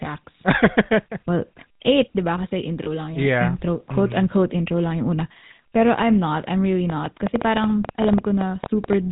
tracks. well, eight, di ba? Kasi intro lang yung yeah. intro, mm-hmm. quote-unquote mm. intro lang yung una. Pero I'm not. I'm really not. Kasi parang alam ko na super